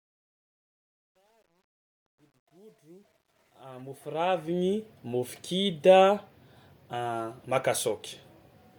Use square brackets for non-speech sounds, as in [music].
A mokary, godrogodro, a môfo ravigny, môfo kida, [hesitation] makasaoky.